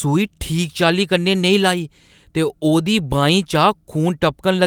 सूई गी ठीक चाल्ली कन्नै नेईं लाई ते ओह्दी‌ बाहीं चा खून टपकन